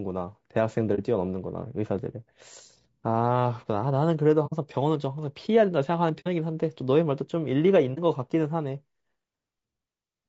대학생들을 뛰어넘는구나 의사들이 아, 나, 나는 그래도 항상 병원을 좀 항상 피해야 된다 생각하는 편이긴 한데, 좀 너의 말도 좀 일리가 있는 것 같기는 하네.